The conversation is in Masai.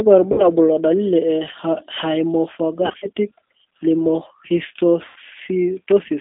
kakwa irbulabol o dalili e Haemophagocytic lymphohistiocytosis?